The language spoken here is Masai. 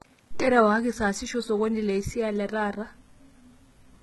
terewakaki sasisho osokoni le hisai letaata